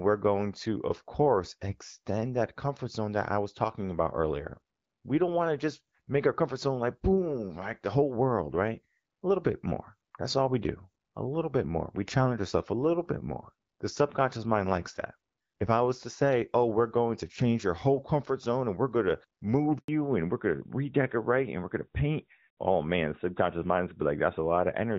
we're going to, of course, extend that comfort zone that I was talking about earlier. We don't want to just make our comfort zone like boom, like the whole world, right? A little bit more. That's all we do a little bit more. We challenge ourselves a little bit more. The subconscious mind likes that. If I was to say, oh, we're going to change your whole comfort zone and we're going to move you and we're going to redecorate and we're going to paint, oh man, subconscious mind's going to be like, that's a lot of energy.